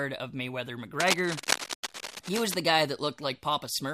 of Mayweather McGregor, he was the guy that looked like Papa Smurf.